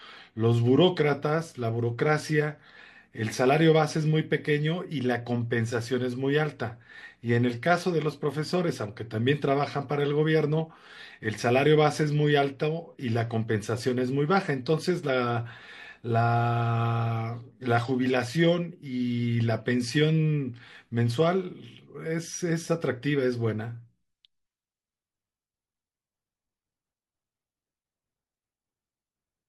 los burócratas, la burocracia, el salario base es muy pequeño y la compensación es muy alta. Y en el caso de los profesores, aunque también trabajan para el gobierno, el salario base es muy alto y la compensación es muy baja. Entonces, la, la, la jubilación y la pensión Mensual es, es atractiva, es buena.